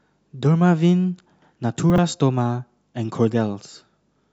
Dermaveen Natura Stoma and Kordel's